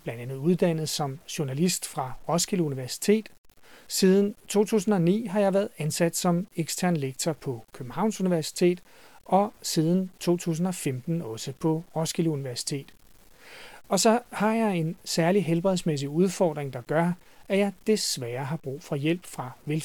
blandt andet uddannet som journalist fra Roskilde Universitet, Siden 2009 har jeg været ansat som ekstern lektor på Københavns Universitet og siden 2015 også på Roskilde Universitet. Og så har jeg en særlig helbredsmæssig udfordring, der gør, at jeg desværre har brug for hjælp fra